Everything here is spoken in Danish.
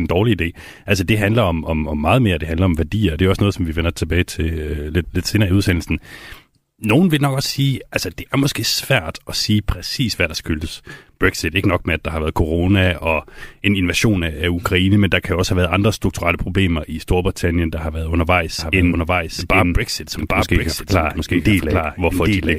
en dårlig idé. Altså, det handler om, om, om meget mere. Det handler om værdier. Det er også noget, som vi vender tilbage til uh, lidt, lidt senere i udsendelsen. Nogen vil nok også sige, altså det er måske svært at sige præcis, hvad der skyldes Brexit. Ikke nok med, at der har været corona og en invasion af Ukraine, men der kan også have været andre strukturelle problemer i Storbritannien, der har været undervejs end øh, bare Brexit, som måske kan forklare en del af, hvorfor de ligger